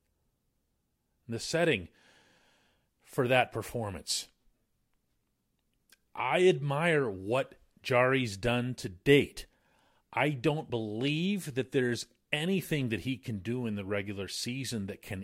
the setting for that performance. I admire what Jarry's done to date. I don't believe that there's anything that he can do in the regular season that can